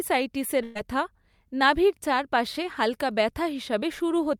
অ্যাপেন্ডিসাইটিসের ব্যথা নাভির চারপাশে হাল্কা ব্যথা হিসাবে শুরু হতে